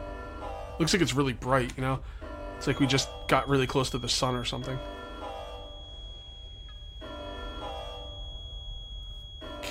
Looks like it's really bright, you know? It's like we just got really close to the sun or something.